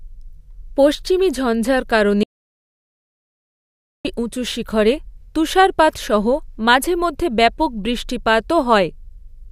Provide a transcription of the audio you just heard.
পশ্চিমী ঝঞ্ঝার কারণে উঁচু শিখরে তুষারপাত সহ মাঝেমধ্যে ব্যাপক বৃষ্টিপাতও হয়।